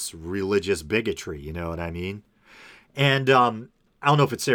religious bigotry, you know what I mean? And um, I don't know if it's